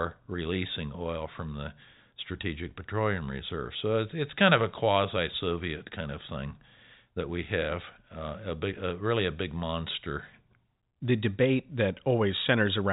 releasing oil from the Strategic Petroleum Reserve. So it's, it's kind of a quasi Soviet kind of thing that we have, uh, a big, a, uh, really a big monster. The debate that always centers